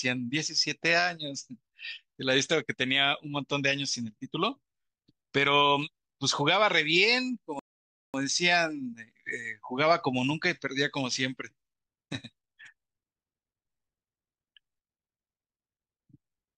decían 17 años. Y la viste? que tenía un montón de años sin el título. Pero pues jugaba re bien, como decían, eh, eh, jugaba como nunca y perdía como siempre.